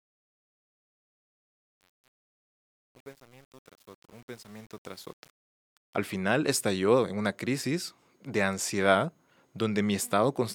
porque si renuncio, ¿de qué voy a vivir? un pensamiento tras otro, un pensamiento tras otro. Al final estalló en una crisis de ansiedad donde mi estado